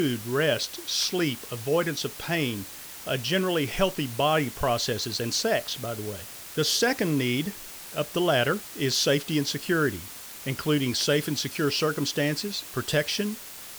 food, rest, sleep, avoidance of pain, uh, generally healthy body processes and sex, by the way. The second need up the ladder is safety and security, including safe and secure circumstances, protection,